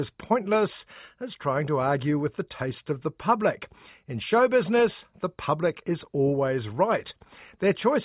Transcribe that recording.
as pointless as trying to argue with the taste of the public. In show business, the public is always right. Their choices